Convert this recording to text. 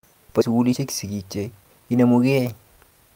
sukulisyek sigik che inemu kei.